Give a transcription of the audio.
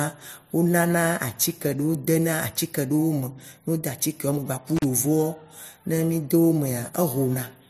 wonana atike ɖe, wodena atike ɖewo me. Ne wo de atikeawo me gbaku yovowɔ, ne mì de wo mea, ehona.